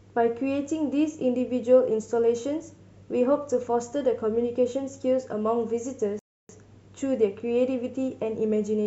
by creating these individual installations we hope to foster the communication skills among visitors through their creativity and imagination